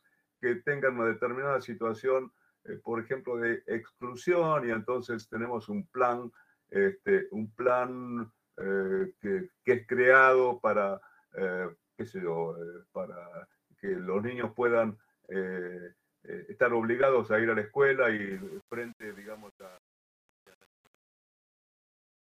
que tengan una determinada situación, eh, por ejemplo, de exclusión, y entonces tenemos un plan, este, un plan eh, que, es creado para, eh, eh, para que los niños puedan estar obligados a ir a la escuela y frente, digamos, a, este, a la escolaridad de los chicos,